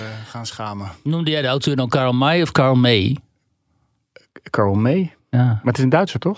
eh, gaan schamen. Noemde jij de auteur dan Karl May of Carl May? Karl May? Ja. Maar het is een Duitser, toch?